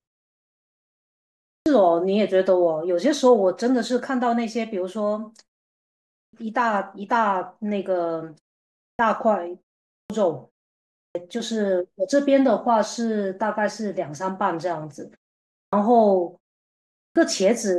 是哦，你也觉得哦，有些时候我真的是看到那些，比如说一一大一大那个一大块猪肘，也就是我这边的话是大概是两三磅这样子，然后个茄子，